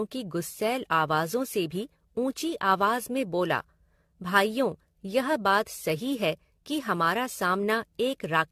की गुस्सैल आवाज़ों से भी ऊँची आवाज़ में बोला, भाइयों, यह बात सही है कि हमारा सामना एक